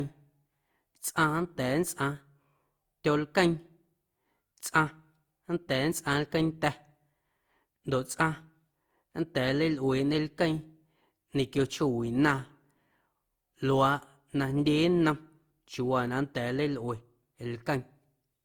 tsꞌaⁿ nnda̱a̱ nntsꞌaaⁿ tyooꞌ lqueeⁿ, tsꞌaⁿ nnda̱a̱ nntsꞌaaⁿ lqueeⁿnda̱ ndoꞌ tsꞌaⁿ nnda̱a̱ nleilꞌueeꞌñê lqueeⁿ ñequio chjoowiꞌ naaⁿ luaaꞌ na jndye nnom chiuuwaa na nnda̱a̱ nleilꞌue lqueeⁿ.